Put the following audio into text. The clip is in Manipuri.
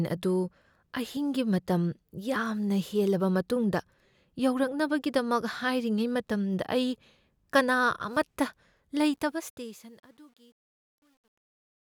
ꯑꯗꯨ ꯑꯍꯤꯡꯒꯤ ꯃꯇꯝ ꯌꯥꯝꯅ ꯍꯦꯜꯂꯕ ꯃꯇꯨꯡꯗ ꯌꯧꯔꯛꯅꯕꯒꯤꯗꯃꯛ ꯉꯥꯏꯔꯤꯉꯩ ꯃꯇꯝꯗ ꯑꯩ ꯀꯅꯥ ꯑꯃꯠꯇ ꯂꯩꯇꯕ ꯁ꯭ꯇꯦꯁꯟ ꯑꯗꯨꯒꯤ ꯑꯀꯣꯏꯕꯗ